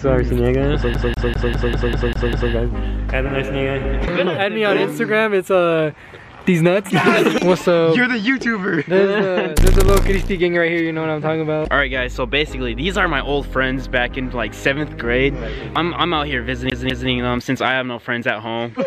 Arciniega. What's up, guys? Adam Add me on Instagram. It's uh, these nuts? What's up? You're the YouTuber. There's a, there's a little kitty gang right here. You know what I'm talking about. All right, guys. So basically, these are my old friends back in like seventh grade. I'm, I'm out here visiting them since I have no friends at home.